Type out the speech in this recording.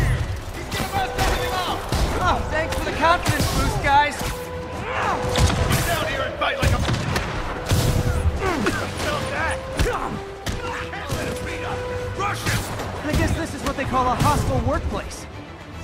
here? He's gonna bust everything up. Oh, thanks for the confidence boost, guys. Get down here and fight like a... I guess this is what they call a hostile workplace.